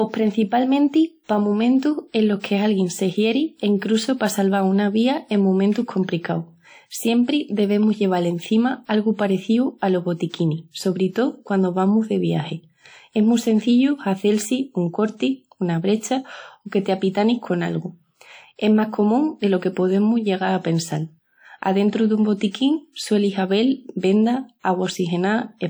Pos prencipalmenti pa momentus enos que alguien se hieri e incrusu pa salval una vía en momentus compricaus. Siempri debemus lleval encima algu parecíu alos botiquinis, sobri tó, quandu vamus de viagi. Es mu sencillinu hazel-si un corti, una brecha o que t'apitanis con algu. Es más comun delo que podemus llegal a pensal. Adentru dun botiquín sueli avel vendas, agua ossigená,